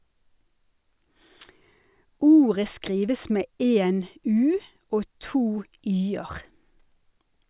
Ordet skrives med én "u" og to "y"-er.